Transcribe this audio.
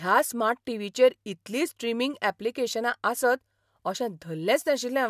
ह्या स्मार्ट टीव्हीचेर इतलीं स्ट्रीमिंग ऍप्लिकेशनां आसत अशें धल्लेंच नाशिल्लें हावें!